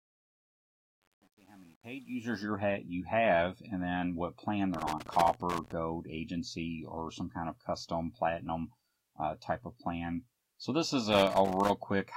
plans. So you can see how many paid users you have and then what plan they're on copper, gold, agency, or some kind of custom platinum uh, type of plan. So this is a, a real quick